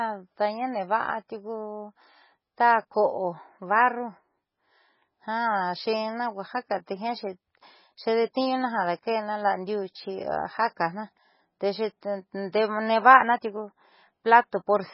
ada'aña neeva'a tiuku ta ko'o barru ja xe'enna oaxaca te jiaa xe'edetniiñuna ja daake'ena la'a ndiuchi ja ka'ajna tee neeva'ana tiuku plato